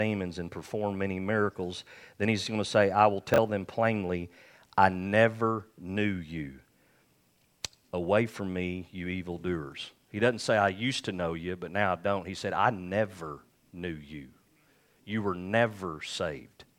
demons and perform many miracles? Then he's going to say, I will tell them plainly, I never knew you. Away from me, you evildoers. He doesn't say, I used to know you, but now I don't. He said, I never knew you. You were never saved.